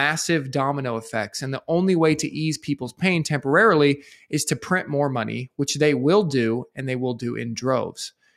massive domino effects. And the only way to ease people's pain temporarily is to print more money, which they will do, and they will do in droves.